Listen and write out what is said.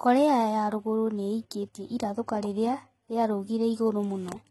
Korea ya rugũrũ niiketie irathũkia "riria riarũgire igũrũ mũno."